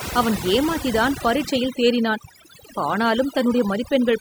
அவன் ஏமாத்தித்தான் பரிட்சையில் தேறினான். ஆனாலும், தன்னுடைய மதிப்பெண்கள்